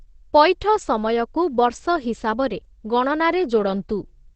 ପଇଠ ସମୟକୁ, ବର୍ଷ ହିସାବରେ ଗଣନାରେ ଯୋଡ଼ନ୍ତୁ ।